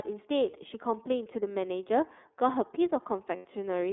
instead she complained to the manager got her piece of confectionery